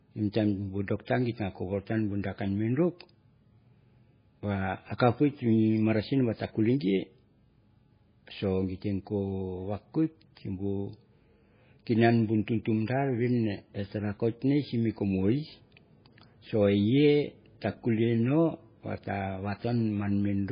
sim tim dokta gita te bo voratan bu pakain miniruk a kap wit buk marasin na kulei gi, so gi te bur so gi vakwile sim bu kinan bu tutumdar vin nge et rakot sim kumuls so e eh tu kulei ngo vate vaton mi minibuk